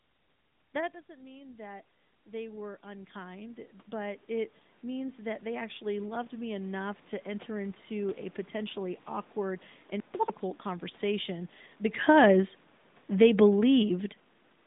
That doesn't mean that they were unkind, but it means that they actually loved me enough to enter into a potentially awkward and difficult conversation because they believed